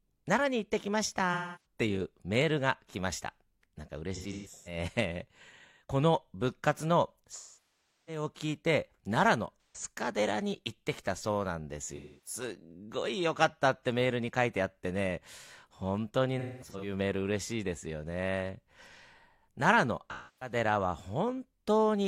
奈良に行ってきましたていうメールが来ましたなんか嬉しいですね この仏活の聞いて奈良の鳥寺に行ってきたそうなんですっごい良かったってメールに書いてあってね本当になんかそういうメール嬉しいですよね奈良の寺は本当に